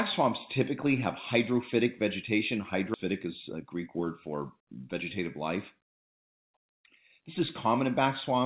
Backswamps typically have hydrophytic vegetation. Hydro Phytic is a Greek word for vegetative life. This is common in backswamps.